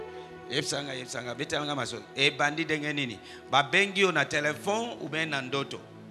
Yepsanga yepsanga nga, maso. E bandi denge nini? Ba bengi on a téléphone ou ben na ndoto.